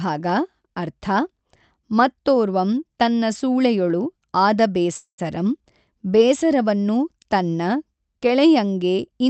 ಅರ್ಥ ಮತ್ತೊರ್ವಂ ತನ್ನ ಸೂಳೆಯೊಳು ಆದ ಬೇಸಱಂ ಬೇಸರವನ್ನು ತನ್ನ ಕೆಳೆಯಂಗೆ